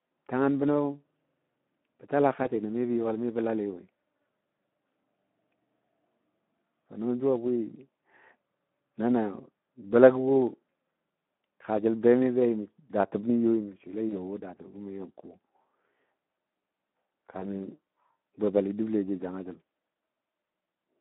tangən bənɔ bə talakatino mi bə yɔle mi bə lale woi. To nəngɔ jʊ a bwi nana golagɔ wo kaajəl be mi be daatəbni yoi mə swɨle wo datəbni yɔn ko kamin bwibali dəbəlo jou jangajəl.